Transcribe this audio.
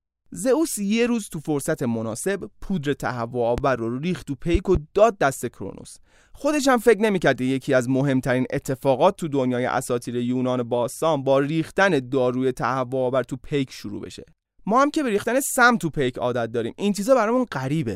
زئوس یه روز تو فرصت مناسب پودر تهوع آور رو ریخت تو پیک و داد دست کرونوس خودش هم فکر نمیکرده یکی از مهمترین اتفاقات تو دنیای اساطیر یونان باستان با ریختن داروی تهوع آور تو پیک شروع بشه ما هم که به ریختن سم تو پیک عادت داریم این چیزا برامون غریبه